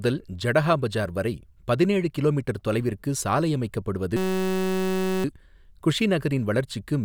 முதல் ஜடஹா பஜார் வரை பதினேழு கிலோ மீட்டர் தொலைவிற்கு சாலை அமைக்கப்படுவது குஷிநகரின் வளர்ச்சிக்கு